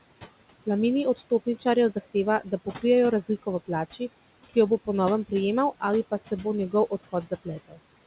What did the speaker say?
Flamini od topničarjev zahteva, da pokrijejo razliko v plači, ki jo bo po novem prejemal, ali pa se bo njegov odhod zapletel.